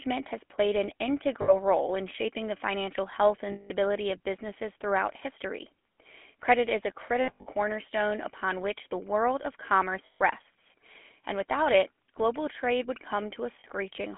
management has played an integral role in shaping the financial health and stability of businesses throughout history. Credit is a critical cornerstone upon which the world of commerce rests, and without it, global trade would come to a screeching